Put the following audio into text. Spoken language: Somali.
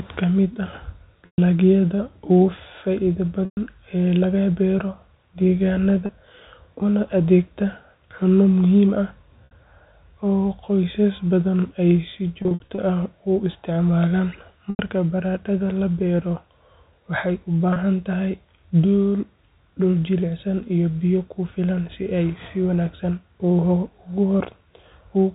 ka mid ah dalagyada ugu faa’iidada badan ee laga beero deegaannada una adeegta cunno muhiim ah oo qoysas badan ay si joogto ah u isticmaalaan. Marka baradhada la beero waxay u baahan tahay dhul jilicsan iyo biyo ku filan si ay si wanaagsan u